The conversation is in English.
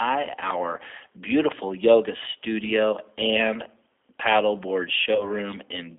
by our beautiful yoga studio and paddleboard showroom in